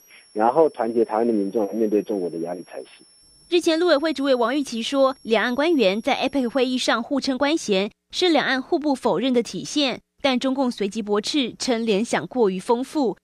然后团结台湾的民众来面对中国的压力才是。日前，陆委会主委王玉琪说，两岸官员在 APEC 会议上互称官衔，是两岸互不否认的体现。但中共随即驳斥，称联想过于丰富，